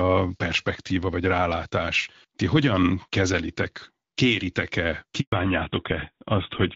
perspektíva vagy rálátás. Ti hogyan kezelitek kéritek-e, kívánjátok-e azt, hogy